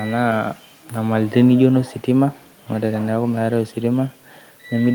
edigital naa nyamalitin naijo inositima , ore teniaku meetae ositima nemeidimi